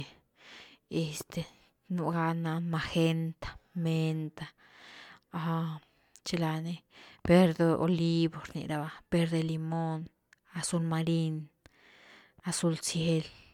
este nú ga ni na magenta, menta, zilani verde olivo rni raba, verde limón, azul marin, azul ciel,